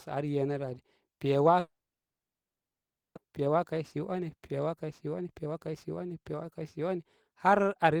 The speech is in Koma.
sə ar yenən ani pe waakay pe waa kay siw ani, pe waakay siw ani, pe wakay siw ani, pe waakay siw ani har ar i